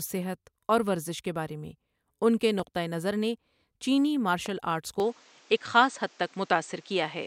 صحت اور ورزش کے بارے میں ان کے نقطہ نظر نے چینی مارشل آرٹس کو ایک خاص حد تک متاثر کیا ہے۔